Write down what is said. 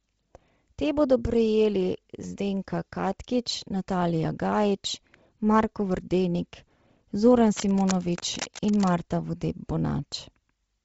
Te bodo prejeli Zdenka Katkič, Natalija Gajić, Marko Verdenik, Zoran Simonović in Marta Vodeb Bonač.